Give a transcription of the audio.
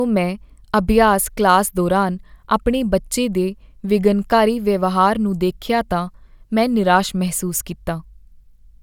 ਮੈਂ ਅਭਿਆਸ ਕਲਾਸ ਦੌਰਾਨ ਆਪਣੇ ਬੱਚੇ ਦੇ ਵਿਘਨਕਾਰੀ ਵਿਵਹਾਰ ਨੂੰ ਦੇਖਿਆ ਤਾਂ ਮੈਂ ਨਿਰਾਸ਼ ਮਹਿਸੂਸ ਕੀਤਾ।